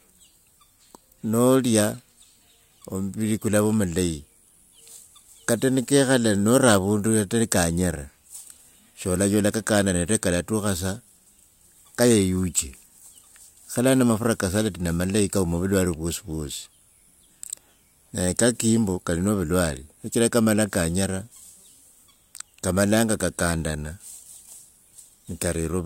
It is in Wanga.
nolia ombiri kulava mulayi. Kata nikekhala nora avundu hata kanyira, sholanyola nikakanda nende kalatukhasa kayeyuche, kho lano amafura ka salat namalayi kavula ovulwale, vyosivyosi. ka kimbo kali nende vulwale shichila nikamala kanyira kamalanga kakandana nikarera